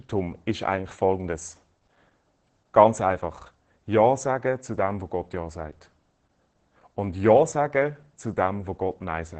ist eigentlich folgendes. Ganz einfach. Ja sagen zu dem, wo Gott Ja sagt. Und Ja sagen zu dem, wo Gott Nein